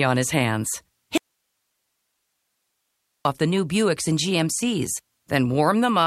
on his hands. His off the new Buicks and GMCs, then warm them